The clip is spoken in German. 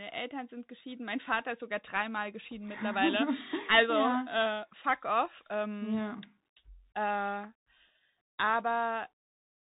Eltern sind geschieden, mein Vater ist sogar dreimal geschieden mittlerweile. Also ja. äh, fuck off. Ähm, ja. äh, aber